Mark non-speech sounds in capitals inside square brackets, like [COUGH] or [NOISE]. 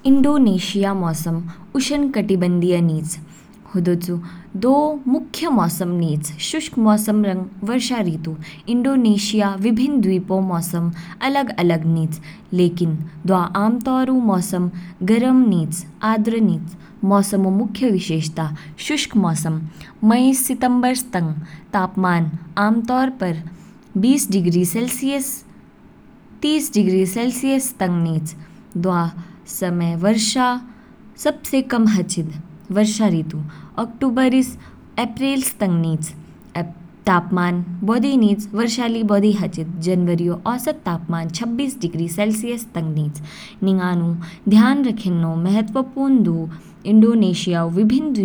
इंडोनेशिया मौसम उष्णकटिबंधीय निच, हुदौचु दो मुख्य मौसम निच, शुष्क मौसम रंग वर्षा ऋतु। इंडोनेशिया विभिन्न द्वीपों मौसम अलग-अलग निच, लेकिन दवा आम तौर ऊ मौसम गर्म निच आर्द्र निच। मौसम ऊ मुख्य विशेषता, शुष्क मौसम, मई स सितंबर, तापमान आमतौर पर बीस डिग्री सेलसियस तीस डिग्री सेलसियस तंग निच, दवा समय वर्षा सबसे कम हाचिद। वर्षा ऋतु, अक्टूबर ईस अप्रैलस तंग निच, [HESITATION] तापमान बौधि निच वर्षा ली बौधि हाचेद, जनवरीऔ औसत तापमान छब्बीस डिग्री सेलसियस तंग निच। निंगानु ध्यान रखेन्नौ महत्वपूर्ण दु इंडोनेशिया ऊ विभिन्न